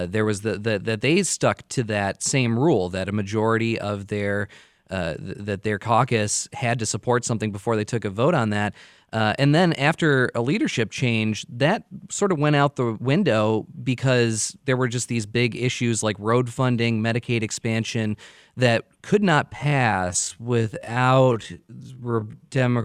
there was the, the that they stuck to that same rule that a majority of their uh, that their caucus had to support something before they took a vote on that. Uh, and then after a leadership change, that sort of went out the window because there were just these big issues like road funding, Medicaid expansion that could not pass without